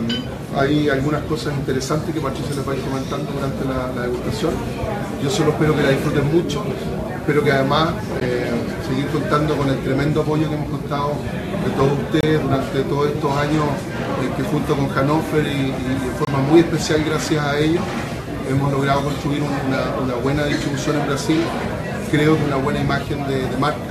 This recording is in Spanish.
hay algunas cosas interesantes que Patricia les va a ir comentando durante la, degustación. Yo solo espero que la disfruten mucho, espero que además eh, seguir contando con el tremendo apoyo que hemos contado de todos ustedes durante todos estos años, eh, que junto con Hannover y, de forma muy especial gracias a ellos hemos logrado construir una, buena distribución en Brasil, creo que una buena imagen de, marca.